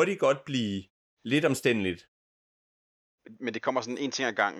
godt blive lidt omstændeligt. Men det kommer sådan en ting ad gangen,